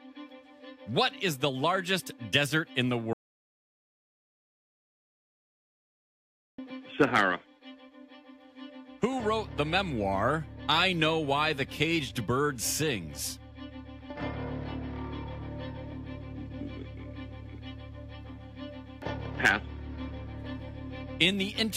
What is the largest desert in the world? Sahara. Who wrote the memoir, I Know Why the Caged Bird Sings? In the